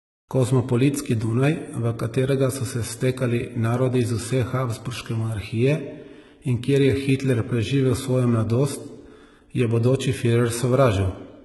Kozmopolitski Dunaj, v katerega so se stekali narodi iz vse habsburške monarhije, in kjer je Hitler preživel svojo mladost, je bodoči firer sovražil.